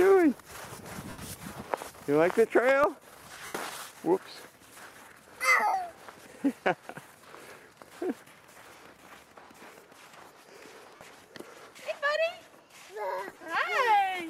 doing? You like the trail? Whoops. hey, buddy. Hey!